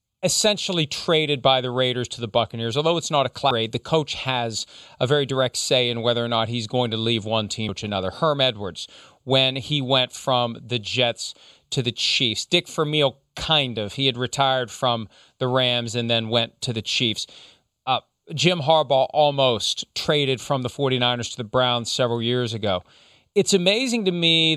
essentially traded by the Raiders to the Buccaneers, although it's not a classic trade. The coach has a very direct say in whether or not he's going to leave one team coach another. Herm Edwards, when he went from the Jets to the Chiefs, Dick Vermeil, kind of. He had retired from the Rams and then went to the Chiefs. Uh, Jim Harbaugh almost traded from the 49ers to the Browns several years ago it's amazing to me